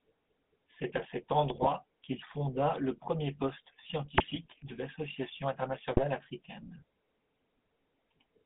C'est à cet endroit qu'il fonda le premier poste scientifique de l'Association Internationale Africaine.